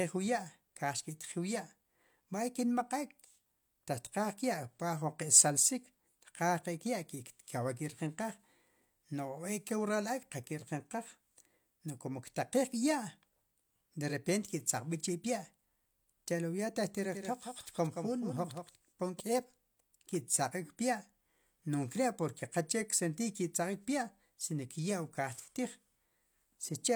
wu ya' kaaj xkitjiw ya' bay ki nmaq ak' taq tqaaj qya' tqaaj ju ki' salsik tqaaj ki' kya' kabal ki rqinqaj nuj ek' ke wu ral ak' qa ki rqinqaj nu'j kumo ktaqij k'ya' derepent ki tzaqb'ik chi pya' chelo taq te riqtjaq jroq tkam jun mu jroq tkam k'eeb' ki tzaqb'ik pya' nu nkare' porque qache ksentid kitzaqb'ik pya' sino ke ya' kaaj ktij xicha'